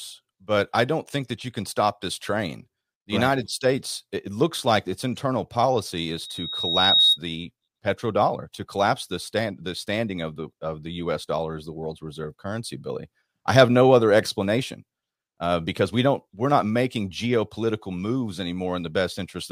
but I don't think that you can stop this train. The right. United States, it looks like its internal policy is to collapse the petrodollar, to collapse the stand the standing of the of the U.S. dollar as the world's reserve currency. Billy, I have no other explanation. Uh, because we don't we're not making geopolitical moves anymore in the best interest